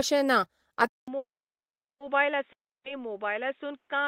तशें ना आतां मोबायल आसा आनी मोबायलासून काम इतकें सोपें जाता